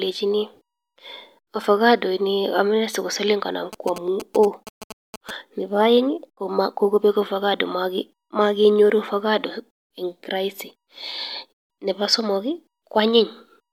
alechini avocado ni amune si ko siling kanom. Neba aeng', magenyoru avocado eng rahisi. Neba somok, ko anyiny